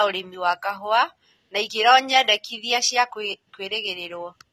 ũrĩmi wa kahũa na ikĩro nyendekithie cia kwĩrĩgĩrĩrwo